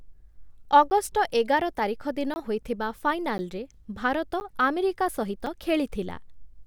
August ଏଗାର ତାରିଖ ଦିନ ହୋଇଥିବା ଫାଇନାଲରେ ଭାରତ, ଆମେରିକା ସହିତ ଖେଳିଥିଲା ।